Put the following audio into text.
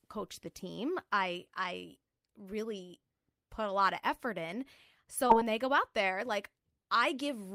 coach the team. I, I really put a lot of effort in. So when they go out there, like, I give